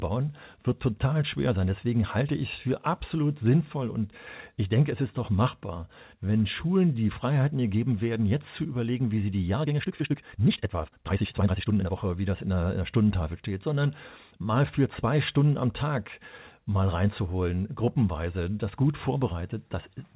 wird total schwer sein. Deswegen halte ich es für absolut sinnvoll und ich denke, es ist doch machbar, wenn Schulen die Freiheiten gegeben werden, jetzt zu überlegen, wie sie die Jahrgänge Stück für Stück nicht etwa 30, 32 Stunden in der Woche, wie das in der, in der Stundentafel steht, sondern mal für zwei Stunden am Tag mal reinzuholen, gruppenweise, das gut vorbereitet, das